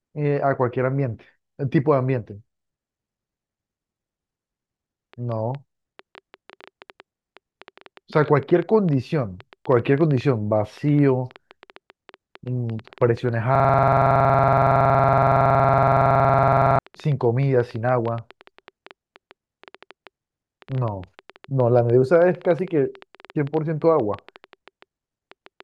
eh, a cualquier ambiente? Eh, Tipo de ambiente. No. O sea, cualquier condición. Cualquier condición. Vacío, mm, presiones sin comida, sin agua. No, no, la medusa es casi que 100% agua.